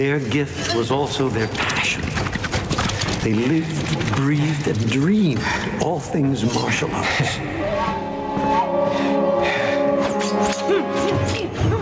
Their gift was also their passion. They lived, breathed, and dreamed all things martial arts.